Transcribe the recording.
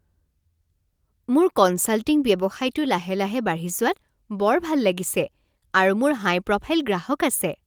মোৰ কনছাল্টিং ব্যৱসায়টো লাহে লাহে বাঢ়ি যোৱাত বৰ ভাল লাগিছে আৰু মোৰ হাই প্ৰফাইল গ্ৰাহক আছে।